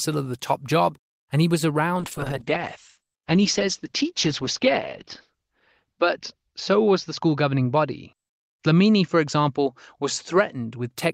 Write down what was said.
Priscilla the top job, and he was around for her death. And he says the teachers were scared. But so was the school governing body. Dlamini, for example, was threatened with text